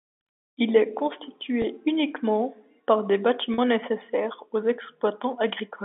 Il est constitué uniquement par des bâtiments nécessaires aux exploitants agricoles.